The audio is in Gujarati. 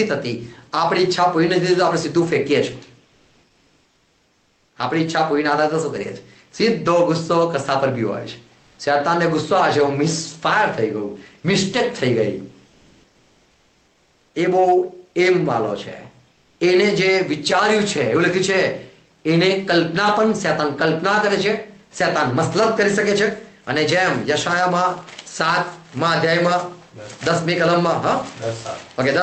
થતી આપણી ઈચ્છા પૂરી નથી થતી આપણે સીધું ફેંકીએ છીએ આપણી ઈચ્છા પૂરી ના થાય તો શું કરીએ છીએ સીધો ગુસ્સો કસા પર બી હોય છે શેતાનને ગુસ્સો આવે છે હું મિસફાયર થઈ ગયું મિસ્ટેક થઈ ગઈ એ બહુ એમ વાલો છે એને જે વિચાર્યું છે એવું લખ્યું છે એને કલ્પના પણ શેતાન કલ્પના કરે છે શેતાન મસલત કરી શકે છે અને જેમ યશાયામાં સાતમાં અધ્યાયમાં દસમી કલમમાં હા ઓકે